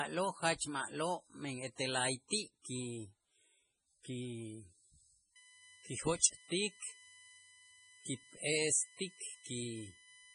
a'lo' jach ma'lo', men ete la'ayti' ki- kijoch'tik ki estik